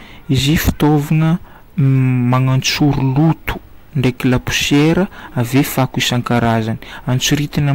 Izy io fitaovagna manantsoro loto ndraiky lapoussière ave fako isankarazany. Antsoritiny